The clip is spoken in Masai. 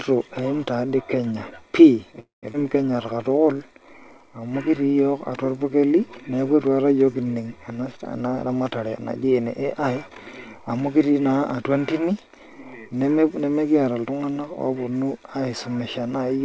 itu eim taa dii Kenya pii eitu eim Kenya katukul amu kitii iyiook atua irpurkeli neeku itu aikata iyiook kining' ena ramatare naji ene AI amu kitii naa atua ntimi nemekiata iltung'anak ooponu aisumisha naai